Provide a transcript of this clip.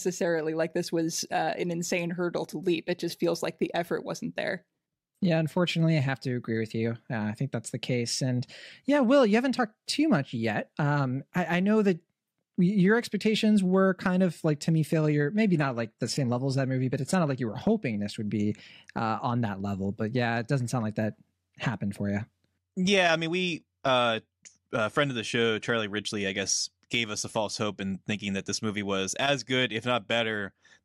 necessarily like this was uh, an insane hurdle to leap. It just feels like the effort wasn't there. Yeah, unfortunately, I have to agree with you. Uh, I think that's the case. And yeah, Will, you haven't talked too much yet. Um, I, I know that your expectations were kind of like Timmy Failure maybe not like the same level as that movie but it sounded like you were hoping this would be uh, on that level but yeah it doesn't sound like that happened for you yeah, I mean, we uh, a friend of the show, Charlie Ridgely, I guess, gave us a false hope in thinking that this movie was as good, if not better,